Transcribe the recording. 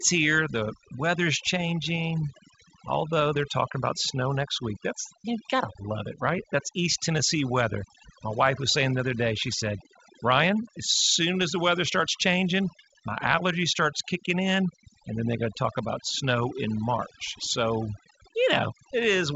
here. The weather's changing. Although they're talking about snow next week. That's, you, know, you gotta love it, right? That's East Tennessee weather. My wife was saying the other day, she said, Ryan, as soon as the weather starts changing, my allergy starts kicking in. And then they're going to talk about snow in March. So, you know, it is